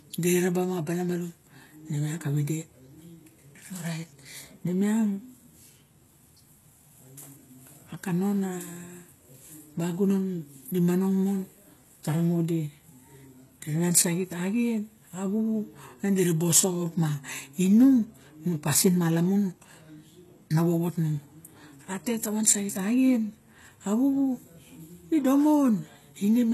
di eraba ma balamalum remiang kawide inemiang a baginon di mamonong mon tarango di dira nan saxit axien a xaxu taba osoxo opa inung pasin malamun na wowo inung tet na wan sait axuxu domon ine